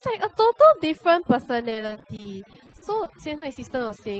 like a total different personality so Xian-Hui's sister was saying